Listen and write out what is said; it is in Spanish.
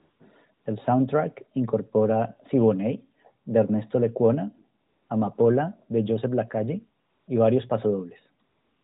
El soundtrack incorpora "Siboney" de Ernesto Lecuona, "Amapola" de Joseph Lacalle y varios pasodobles.